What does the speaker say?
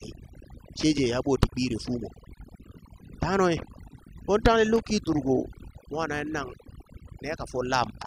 sheje yaaɓo ti ɓiire fumo, tanghe nunghi mon tengle lukki durko mwa nanghe nang ne ka folla